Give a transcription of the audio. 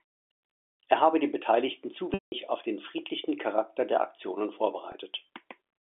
Er habe die Beteiligten zu wenig auf den friedlichen Charakter der Aktionen vorbereitet.